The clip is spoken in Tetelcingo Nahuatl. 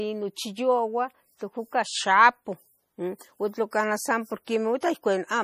ino chiyua tlahco ica xapoh, uhm, ua tlana sanpor, quemeh ihquiu